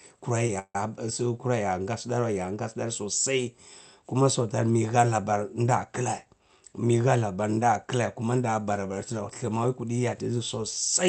kura ya so kura yanga sda wae yanga bas ta sosai kuma sotima migiha labar nda klae migi halabar nda klae kuma ndaa bara bara tra thlmawai kudi yatzi sosai